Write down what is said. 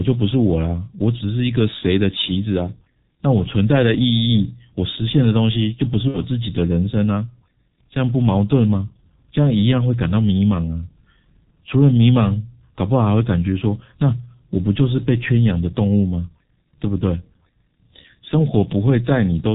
就不是我啦，我只是一个谁的棋子啊。那我存在的意义，我实现的东西，就不是自己的人生啊。这样不矛盾吗？这样一样会感到迷茫啊。除了迷茫，搞不好还会感觉说，那我不就是被圈养的动物吗？对不对？生活不会在你都